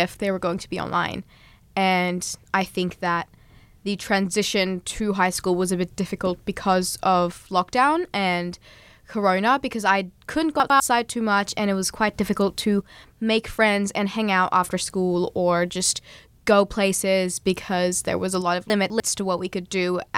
if they were going to be online. And I think that the transition to high school was a bit difficult because of lockdown and corona because I couldn't go outside too much and it was quite difficult to make friends and hang out after school or just go places because there was a lot of limits to what we could do